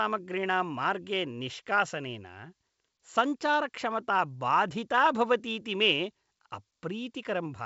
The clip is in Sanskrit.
निर्माणसामग्रीणां मार्गे निष्कासनेन, सञ्चारक्षमता बाधिता भवतीति मे अप्रीतिकरं भाति।